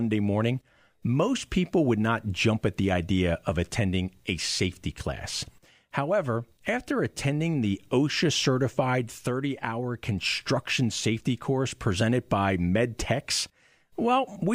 morning, most people would not jump at the idea of attending a safety class. However, after attending the OSHA certified 30 hour construction safety course presented by MedTex, well, we'd